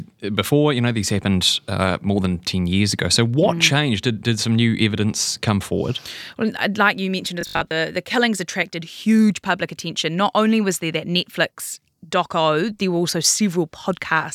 before, you know, these happened uh, more than 10 years ago. So, what mm. changed? Did, did some new evidence come forward? Well, uh, like you mentioned as well, the, the killings attracted huge public attention. Not only was there that Netflix doco, there were also several podcasts